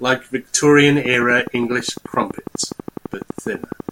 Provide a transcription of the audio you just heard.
like Victorian-era English crumpets, but thinner.